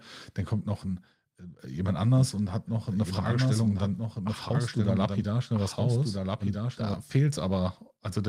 Dann kommt noch ein, äh, jemand anders und hat noch eine Fragestellung und dann haust du da lapidar schnell was raus und da fehlt's aber. Also der